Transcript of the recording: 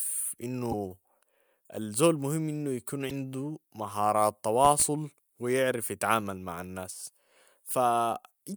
انو الزول مهم انو يكون عندو مهارات تواصل و يعرف يتعامل مع الناس ف-